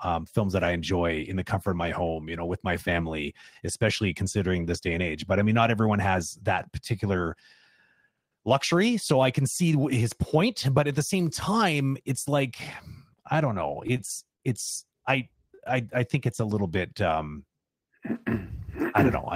um, films that I enjoy in the comfort of my home, you know, with my family, especially considering this day and age. But I mean, not everyone has that particular luxury, so I can see his point, but at the same time, it's like, I don't know, it's it's I I I think it's a little bit um I don't know. I